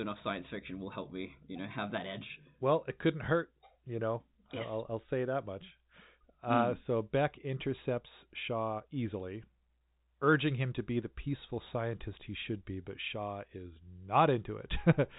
enough science fiction will help me, you know, have that edge. Well, it couldn't hurt, you know. Yes. I'll, I'll say that much. Uh, mm. So Beck intercepts Shaw easily, urging him to be the peaceful scientist he should be, but Shaw is not into it.